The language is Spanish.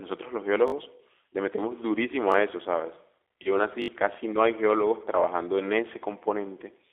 nosotros los biólogos le metemos durísimo a eso, ¿sabes? Y aún así casi no hay geólogos trabajando en ese componente